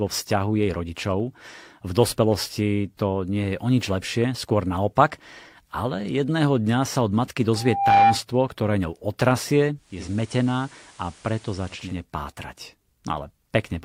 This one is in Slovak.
vo vzťahu jej rodičov. V dospelosti to nie je o nič lepšie, skôr naopak, ale jedného dňa sa od matky dozvie tajomstvo, ktoré ňou otrasie, je zmetená a preto začne pátrať. Ale pekne